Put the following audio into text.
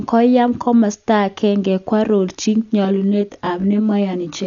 koyob komosta agenge kwororwech nyonunet ab nemoyoni